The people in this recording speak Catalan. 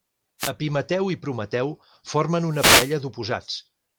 Epimeteu i Prometeu formen una parella d'oposats,